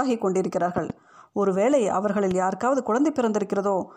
கொண்டிருக்கிறார்கள் ஒருவேளை அவர்களில் யாருக்காவது குழந்தை பிறந்திருக்கிறதோ